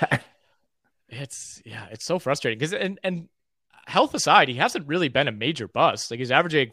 that. It's yeah, it's so frustrating because and and health aside, he hasn't really been a major bust. Like he's averaging